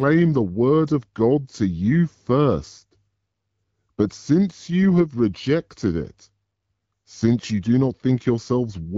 proclaim the word of God to you first. But since you have rejected it, since you do not think yourselves